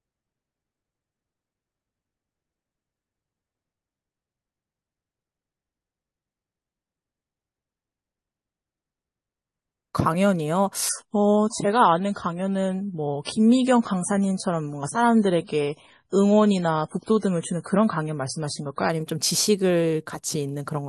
강연이요? 어, 제가 아는 강연은 뭐, 김미경 강사님처럼 뭔가 사람들에게 응원이나 북돋움을 주는 그런 강연 말씀하신 걸까요? 아니면 좀 지식을 같이 있는 그런